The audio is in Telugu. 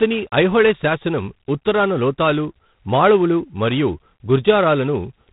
అతని ఐహోళే శాసనం ఉత్తరాన లోతాలు, మాళవులు మరియు గుర్జారాలను